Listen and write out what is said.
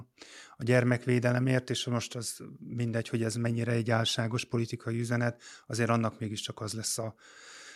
a gyermekvédelemért, és most az mindegy, hogy ez mennyire egy álságos politikai üzenet, azért annak mégiscsak az lesz a,